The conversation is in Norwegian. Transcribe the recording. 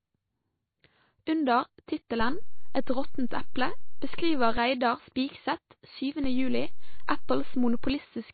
Under tittelen «Et råttent eple» beskriver Reidar Spigseth 7. juli Apples monopolistiske